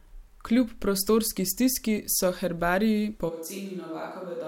Kljub prostorski stiski so herbariji po oceni Novakove